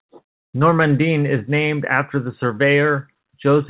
Normandin is named after the surveyor